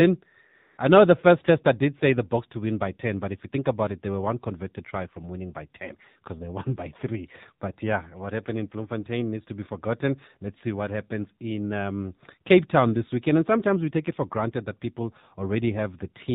I know the first test I did say the Boks to win by 10, but if you think about it, they were one converted try from winning by 10 because they won by 3. But yeah, what happened in Bloemfontein needs to be forgotten. Let's see what happens in um, Cape Town this weekend. And sometimes we take it for granted that people already have the team